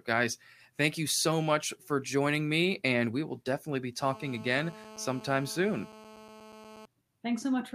guys. Thank you so much for joining me, and we will definitely be talking again sometime soon. Thanks so much for